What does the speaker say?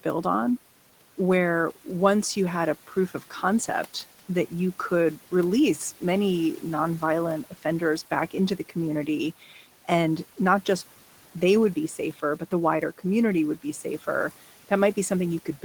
build on, where once you had a proof of concept that you could release many nonviolent offenders back into the community and not just they would be safer, but the wider community would be safer. That might be something you could